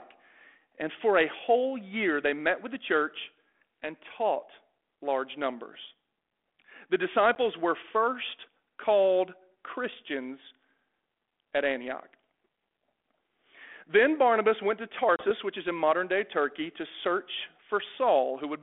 And for a whole year they met with the church and taught large numbers. The disciples were first called Christians at Antioch. Then Barnabas went to Tarsus, which is in modern day Turkey, to search for Saul, who would